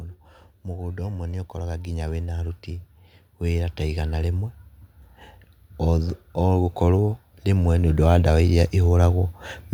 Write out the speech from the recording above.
mũno. Mũgũnda ũmwe nĩ ũkoraga nginya wĩna aruti wĩra ta igana rĩmwe. O gũkorwo rĩmwe nĩ ũndũ wa ndawa iria ihũragwo